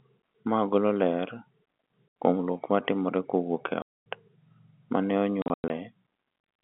Ma golo ler kuom lokruok matimore kowuok e ma ne onyuolee